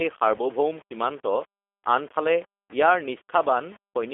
এই সাৰ্বভৌম সীমান্ত, আনফালে ইয়াৰ নিষ্ঠাবান